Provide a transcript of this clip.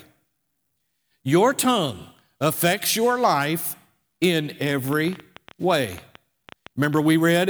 Your tongue affects your life in every way. Remember, we read